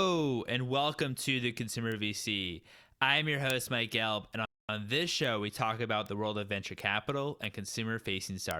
and welcome to the Consumer VC. I'm your host, Mike Gelb, and on this show, we talk about the world of venture capital and consumer facing